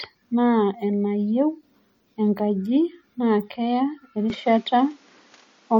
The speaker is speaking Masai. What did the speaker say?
ana enayiew enkaji, na keya erishata,